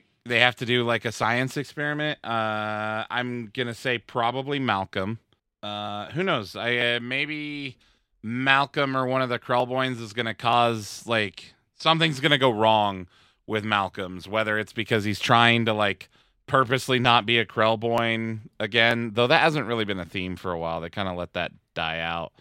they have to do like a science experiment. Uh I'm gonna say probably Malcolm. Uh, who knows? I uh, maybe Malcolm or one of the Krelboynes is going to cause like something's going to go wrong with Malcolm's, whether it's because he's trying to like purposely not be a Krelboyne again, though that hasn't really been a theme for a while. They kind of let that die out.